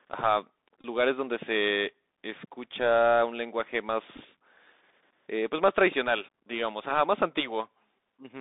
ajá, lugares donde se escucha un lenguaje más, eh, pues más tradicional, digamos, ajá, más antiguo.